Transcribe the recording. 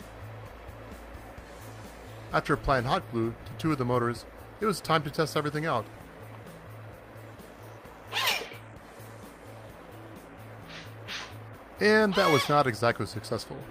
After applying hot glue to two of the motors, it was time to test everything out. And that was not exactly successful.